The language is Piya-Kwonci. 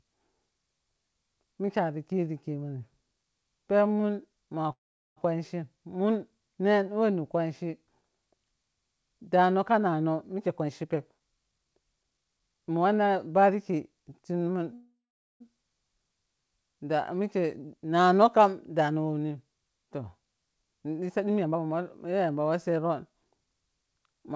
mike ari kiri kemani kermun ma kwanchin mak nenni. Dano ka nano mikekwanshi peb, mu wanna bariki ti numun da mike nano kam dano womnim toh ni ti ta ɗemi yamba toh ma yambo woseron ma